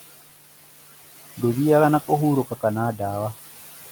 Ndũthiaga na kũhurũka kana ndawa.